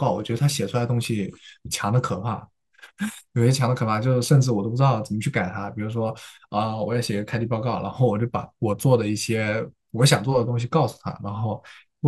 告，我觉得他写出来的东西强的可怕，有些强的可怕，就是甚至我都不知道怎么去改它。比如说啊、我要写个开题报告，然后我就把我做的一些我想做的东西告诉他，然后喂